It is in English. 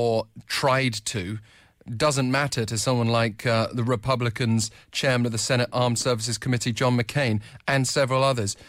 or tried to doesn't matter to someone like uh, the Republicans' chairman of the Senate Armed Services Committee, John McCain, and several others.